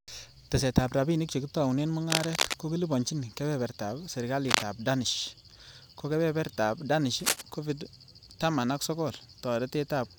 Tesetab rabinik che kitounen mungaret ko kiliponyin kebeberta serkaliab Danish, ko kebeber tab Danish''Covid-taman ak sogol toretet ab